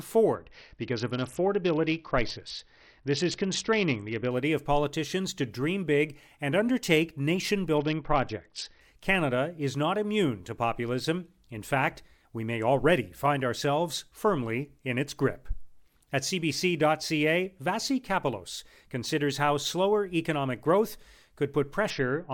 Ford because of an affordability crisis. This is constraining the ability of politicians to dream big and undertake nation building projects. Canada is not immune to populism. In fact, we may already find ourselves firmly in its grip. At CBC.ca, Vassy Kapelos considers how slower economic growth could put pressure